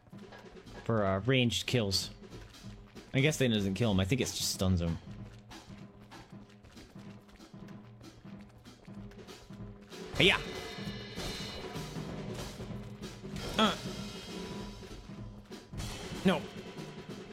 For uh, ranged kills. I guess that doesn't kill him. I think it just stuns him. Hey, yeah. Uh. No.